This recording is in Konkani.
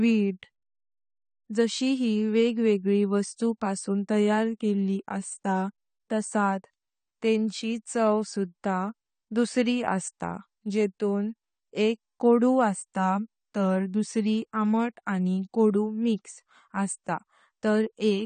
जशी यी वेग वेगली वस्तु पासून तयार केली असतात तसेच तेंची चव सुधा दुसरी अस्त जेतून एक कडू अस्त तार दुसरी अमात अनि कडू मिक्स अस्त तार